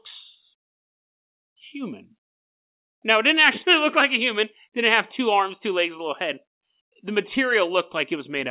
looks human. Now it didn't actually look like a human. Didn't have two arms, two legs, a little head. The material looked like it was made